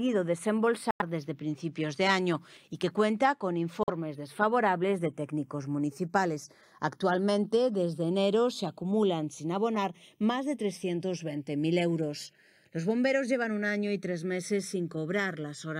desembolsar desde principios de año y que cuenta con informes desfavorables de técnicos municipales. Actualmente, desde enero, se acumulan sin abonar más de 320.000 euros. Los bomberos llevan un año y tres meses sin cobrar las